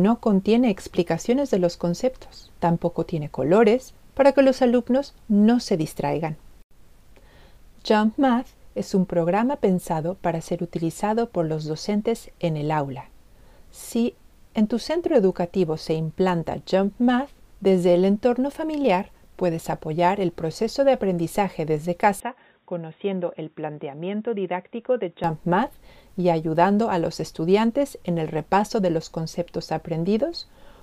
no contiene explicaciones de los conceptos, tampoco tiene colores para que los alumnos no se distraigan. Jump Math es un programa pensado para ser utilizado por los docentes en el aula. Si en tu centro educativo se implanta Jump Math, desde el entorno familiar puedes apoyar el proceso de aprendizaje desde casa conociendo el planteamiento didáctico de Jump Math y ayudando a los estudiantes en el repaso de los conceptos aprendidos